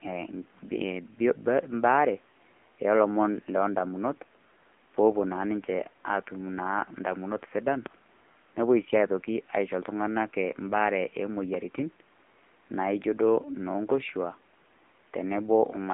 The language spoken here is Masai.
baare o lomon loo ndamunot, pee epuo naa ninche aatum indamunot sidan, nepuoi ii aitoki aisho iltung'ana embaare e moyiaritin naijo duo noonkoshua tenebo o